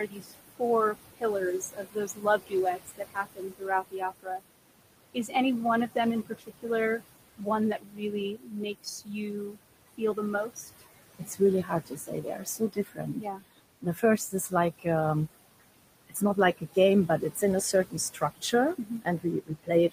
are these four pillars of those love duets that happen throughout the opera. Is any one of them in particular one that really makes you feel the most? It's really hard to say. They are so different. Yeah. The first is like um, it's not like a game, but it's in a certain structure. Mm-hmm. And we, we play it also